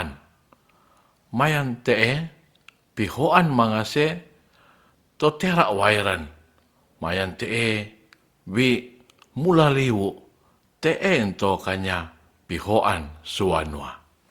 mayan te'e pihoman mangase to tei'ra waien mayante'e wi mulaliewu te'e ntokanya pihoan suwanua.